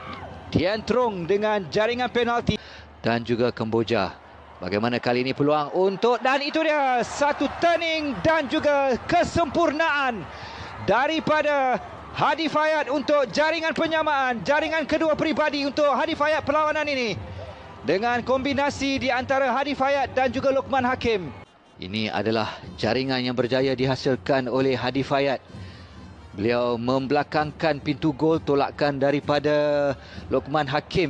Tian Trung dengan jaringan penalti dan juga Kemboja. Bagaimana kali ini peluang untuk dan itu dia satu turning dan juga kesempurnaan daripada Hadi Fayyad untuk jaringan penyamaan, jaringan kedua peribadi untuk Hadi Fayyad perlawanan ini dengan kombinasi di antara Hadi Fayad dan juga Lokman Hakim. Ini adalah jaringan yang berjaya dihasilkan oleh Hadi Fayad. Beliau membelakangkan pintu gol tolakkan daripada Lokman Hakim